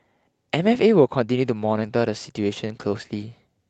M F A will continue to monitor the situation closely